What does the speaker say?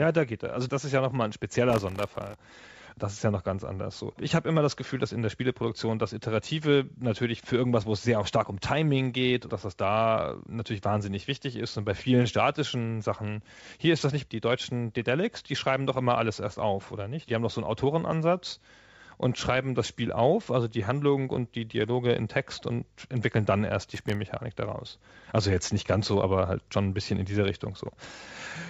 Ja, da geht das. Also das ist ja nochmal ein spezieller Sonderfall. Das ist ja noch ganz anders so. Ich habe immer das Gefühl, dass in der Spieleproduktion das Iterative natürlich für irgendwas, wo es sehr auch stark um Timing geht, dass das da natürlich wahnsinnig wichtig ist. Und bei vielen statischen Sachen, hier ist das nicht die deutschen Dedelics, die schreiben doch immer alles erst auf, oder nicht? Die haben doch so einen Autorenansatz und schreiben das Spiel auf, also die Handlung und die Dialoge in Text und entwickeln dann erst die Spielmechanik daraus. Also jetzt nicht ganz so, aber halt schon ein bisschen in diese Richtung so.